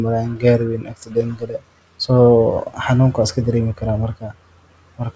meelo muhiim ah sida isbitaalada,